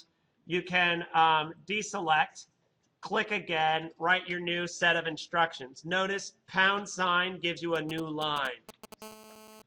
You can um, deselect, click again, write your new set of instructions. Notice pound sign gives you a new line.